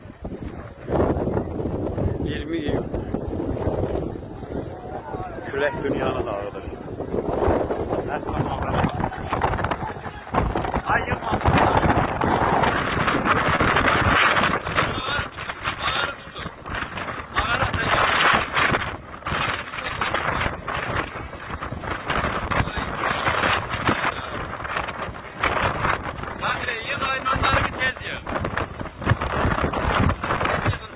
20 Eylül. Külək dünyanın ağrıdır. Hətta ağrıdır. Ay yılmasın. Bakre yığ aynanları bir tez yığ.